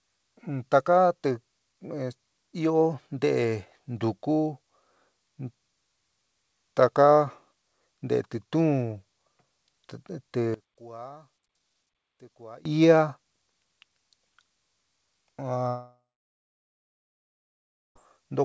Taka ɨó nte'é ntukú, taka nte'é tituún. tikuaá. tikuá iiá ntoko